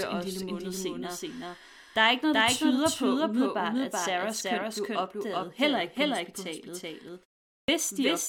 også en lille måned senere. Der er ikke noget, der tyder på umiddelbart, at Sarahs køn blev opdaget, heller ikke på hospitalet hvis de